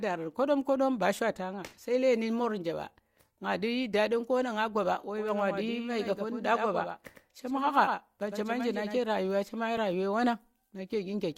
durang koɗom, koɗom. ba shwata nga, sai leni mor nje ɓa, nga ndu̱ Daɗin Kowa na nga gwa ɓa woi wang wa nɗu̱ maiƙaho nu̱ nda gwaɓa, chem khagha ba chema nje nake rayuwe wa nang nake dyi nuke